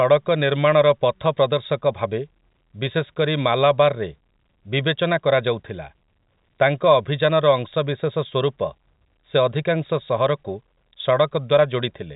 ସଡ଼କ ନିର୍ମାଣର ପଥପ୍ରଦର୍ଶକ ଭାବେ, ବିଶେଷ କରି ମାଲାବାର୍‌ରେ, ବିବେଚନା କରାଯାଉଥିଲା । ତାଙ୍କ ଅଭିଯାନର ଅଂଶବିଶେଷ ସ୍ୱରୂପ, ସେ ଅଧିକାଂଶ ସହରକୁ ସଡ଼କ ଦ୍ୱାରା ଯୋଡ଼ିଥିଲେ